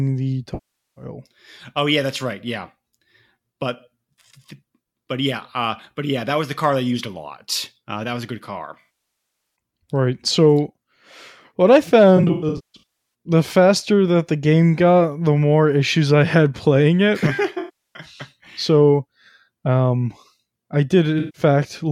the time trial. Oh yeah, that's right. Yeah, but but yeah, uh, but yeah, that was the car that I used a lot. Uh, that was a good car. Right. So what I found was the faster that the game got, the more issues I had playing it. so um I did in fact